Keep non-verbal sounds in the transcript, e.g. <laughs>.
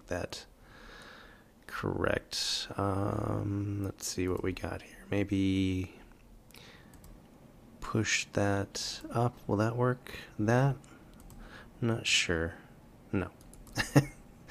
that correct. Um, let's see what we got here. Maybe push that up. Will that work? That? I'm not sure. No. <laughs>